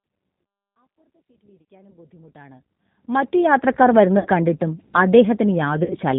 വെച്ചിരിക്കുന്നതിനാൽ അപ്പുറത്തെ സീറ്റിൽ ഇരിക്കാനും ബുദ്ധിമുട്ടാണ് മറ്റു യാത്രക്കാർ വരുന്നത് കണ്ടിട്ടും അദ്ദേഹത്തിന് യാതൊരു